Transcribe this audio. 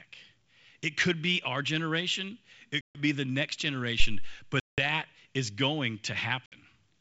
It could be our generation, it be the next generation, but that is going to happen.